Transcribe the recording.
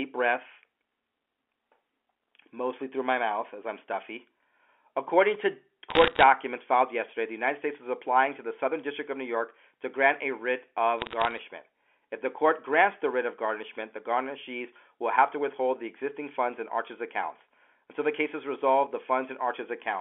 breath, mostly through my mouth as I'm stuffy. According to court documents filed yesterday, the United States is applying to the Southern District of New York to grant a writ of garnishment. If the court grants the writ of garnishment, the garnishees will have to withhold the existing funds in Archer's accounts. Until the case is resolved, the funds in Archer's accounts